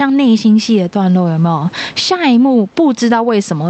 像内心戏的段落，有没有下一幕？不知道为什么，